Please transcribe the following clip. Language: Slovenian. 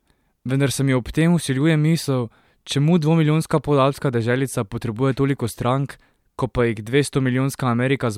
Vendar se mi ob tem vsiljuje misel, čemu dvomilijonska podalpska deželica potrebuje toliko strank, ko pa jih dvestomilijonska Amerika